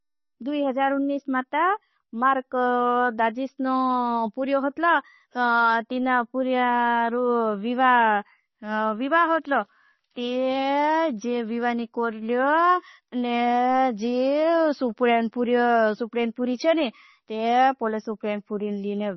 2019 में, मार्क दाजिस पुरिया पुरिया पुरिया पुरिया पुरिया पुरिया पुरिया पुरिया पुरिया पुरिया पुरिया पुरिया पुरिया पुरिया पुरिया पुरिया पुरिया पुरिया पुरिया पुरिया पुरिया पुरिया